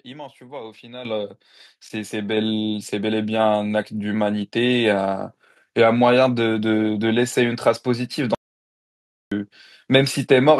immense, tu vois. Au final, euh, c'est, c'est bel, c'est bel et bien un acte d'humanité et un, et un moyen de, de, de laisser une trace positive dans Tu, même si t'es mort,